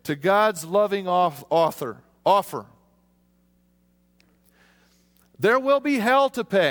to God's loving off- author, offer. There will be hell to pay